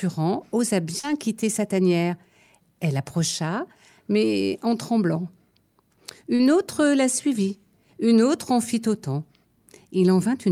s'aventurant, osa bien quitter sa tanière. Elle approcha, mais en tremblant. Une autre la suivit, une autre en fit autant. Il en vint